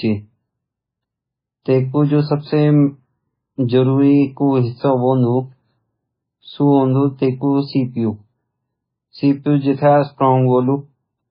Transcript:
छ तै कु जु सबसे जरूरी कु हिस्सा होंद सु होंद तै कु सीपीयू। सीपीयू जथ्यां स्ट्रांग होल